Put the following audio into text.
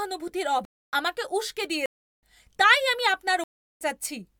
সহানুভূতির অভাব আমাকে উস্কে দিয়েছে, তাই আমি আপনার চেঁচাচ্ছি!